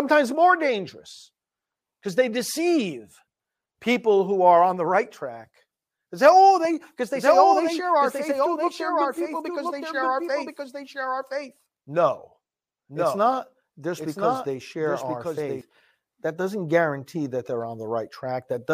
sometimes more dangerous because they deceive people who are on the right track. They say, oh, they, because they say, oh, they share our faith too. Look, they're good people because they share our faith. No, it's not just because they share our faith. That doesn't guarantee that they're on the right track. That